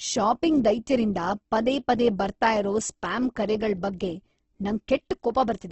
Shopping ದೈತ್ಯರಿಂದ ಪದೇ ಪದೇ ಬರ್ತಾ ಇರೋ ಸ್ಪ್ಯಾಮ್ ಕರೆಗಳ್ ಬಗ್ಗೆ ನಂಗ್ ಕೆಟ್ಟ್ ಕೋಪ‌ ಬರ್ತಿದೆ.